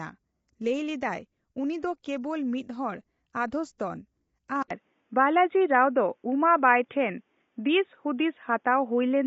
ᱞᱟᱹᱭ ᱞᱮᱫᱟᱭ ᱩᱱᱤ ᱫᱚ ᱠᱮᱵᱚᱞ ᱢᱤᱫ ᱦᱚᱲ ᱟᱫᱷᱥᱛᱚᱱ, ᱟᱨ ᱵᱟᱞᱟᱡᱤ ᱨᱟᱣ ᱫᱚ ᱩᱢᱟᱵᱟᱝᱭ ᱴᱷᱮᱱ ᱫᱤᱥ ᱦᱩᱫᱤᱥ ᱦᱟᱛᱟᱣ ᱦᱩᱭ ᱞᱮᱱ